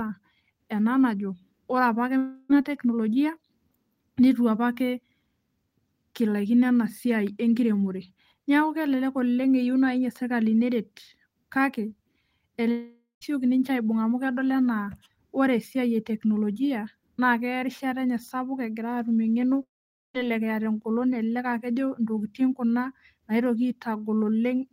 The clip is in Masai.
ena najo , ore apake ina teknolojia , nitu apake kilaikino enasiai enkiremore . Niaku kelelek oleng eyieu nai ninche sirkali neret kake elelek mesioki ninche aibung amu kedol anaa ore esiai eteknolojia naa keya eriashata enye sapuk egira atum engeno nelelek eeta engolon , elelek aa kejo ntokitin kuna naitoki aitagol oleng